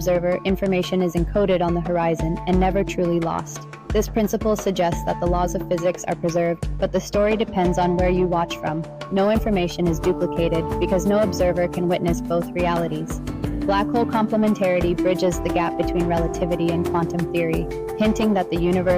observer, information is encoded on the horizon and never truly lost. This principle suggests that the laws of physics are preserved, but the story depends on where you watch from. No information is duplicated because no observer can witness both realities black hole complementarity bridges the gap between relativity and quantum theory, hinting that the universe